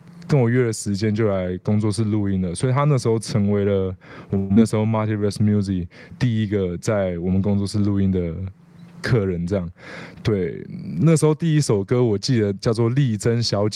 跟我约了时间就来工作室录音了，所以他那时候成为了我那时候 Martyverse Music 第一个在我们工作室录音的客人这样。对，那时候第一首歌我记得叫做《丽珍小